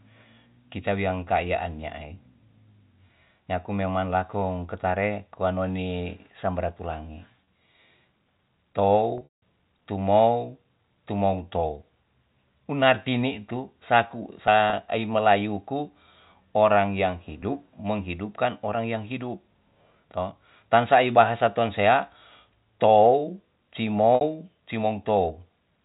Kita wian ka nyaai nyaku memang lako ketare kua noni sam ratulangi. tou tumou tumou tou un arti ni tu saku sa ai melayu ku orang yang hidup menghidupkan orang yang hidup toh, tan sa ai bahasa tonsea tou timou timong tou.